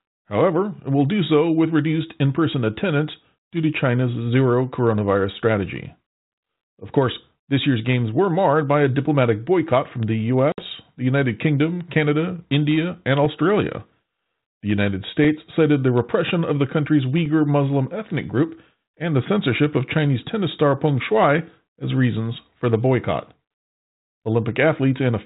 However, it will do so with reduced in person attendance due to China's zero coronavirus strategy. Of course, this year's games were marred by a diplomatic boycott from the US, the United Kingdom, Canada, India, and Australia. The United States cited the repression of the country's Uyghur Muslim ethnic group and the censorship of Chinese tennis star Peng Shuai as reasons for the boycott. Olympic athletes and